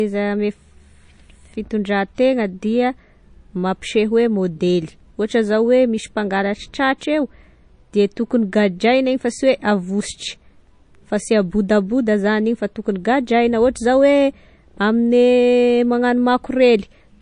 ame fitondratena dia mampiseho hoe maodely, ohatry zao hoe misy mpangalatry tratra eo de tokony gadrainy iny fa sy hoe avosotry fa sy habodaboda zany fa tokony gadraina ohatry zao hoe amine magnao makorely